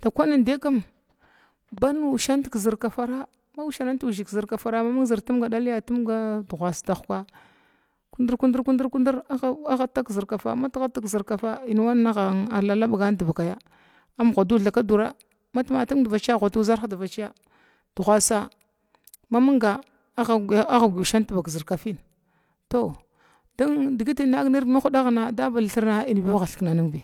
kunindaka kumushant bazərkafara zər dalara maming kafa a timga dugasa kudur kuydur kudur zərkafa ənwaga lalagya divakaya amgudu thakadura divaciya dugasa maming agga ushant ba kafin, to diginin nag nirvid mahdana thirna inbi